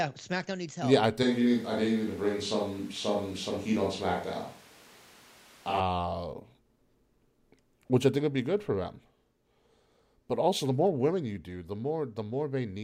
SmackDown needs help. Yeah, I think you need. I think you need to bring some some some heat on SmackDown. Uh, which I think would be good for them. But also, the more women you do, the more the more they